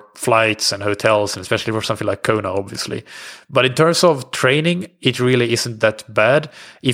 flights and hotels, and especially for something like Kona, obviously. But in terms of training, it really isn't that bad. If